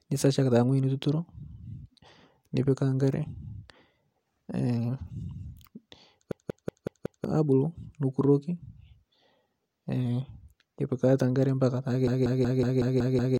nisachaki taa ngo'ji nituturo nipikaa nkare Kore abulu nukuroki ipikarita nkare mpaka naake